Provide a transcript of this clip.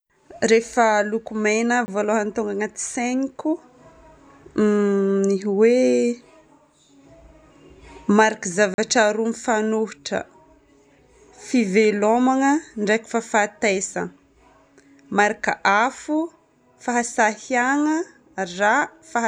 Rehefa loko megna, voalohany tonga agnaty saigniko ny hoe mariky zavatra roa mifanohitra, fivelomagna ndraiky fahafatesagna. Marika afo, fahasahiagna, ra